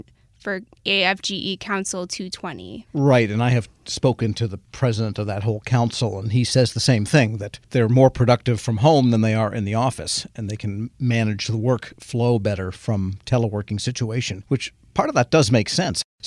for AFGE Council 220. Right, and I have spoken to the president of that whole council, and he says the same thing that they're more productive from home than they are in the office, and they can manage the workflow better from teleworking situation, which part of that does make sense.